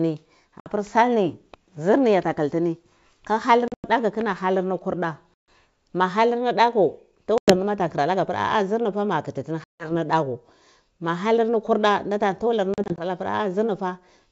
tini apir salni zir ni yata kiltini ka halinnar daku kina halir na kurda ma halirnir daku tuwulir nheh ma a halage zir ni jah magu kititinifa halirni daku ma halini kulda tuwulur nheh far a halaghe ah zirni fa